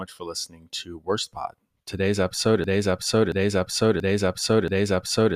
much for listening to Worst Pod. Today's episode is 11